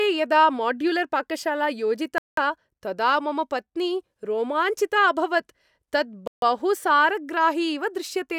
यदा माड्युलर् पाकशाला योजिता तदा मम पत्नी रोमाञ्चिता अभवत्, तत् बहुसारग्राही इव दृश्यते